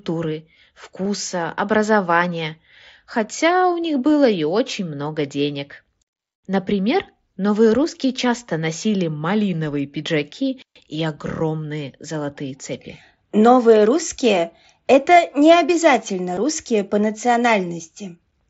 культуры, вкуса, образования, хотя у них было и очень много денег. Например, новые русские часто носили малиновые пиджаки и огромные золотые цепи. Новые русские – это не обязательно русские по национальности.